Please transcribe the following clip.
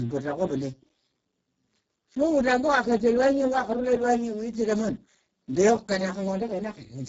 nembulirakho ovulayi shohulirangabwakhetsa elwanyi eyi wakharula elwanyi eyi witsire muno mbekhu kata akhang'ondo khenakha khandi